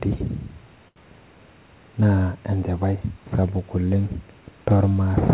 na enchipae. Sapuk oleng tormaasai